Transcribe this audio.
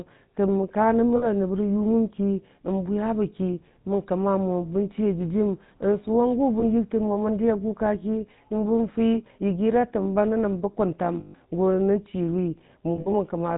kə mə ka mʊrə nəbbərə yʊmemki, nbʊyabəki mən kmməh mo bən chii a dəjim, nsʊwangʊ bən yiiktən mo bən diya gʊkaki bən fii yigərə təmbə nənəm bə kʊntam gʊnən chiiwi, ngʊ mən kmmərə